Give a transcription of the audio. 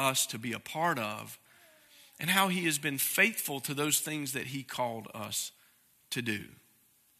us to be a part of and how He has been faithful to those things that He called us to do.